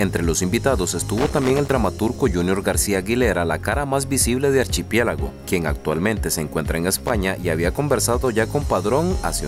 Entre los invitados estuvo también el dramaturgo Junior García Aguilera, la cara más visible de Archipiélago, quien actualmente se encuentra en España y había conversado ya con Padrón hace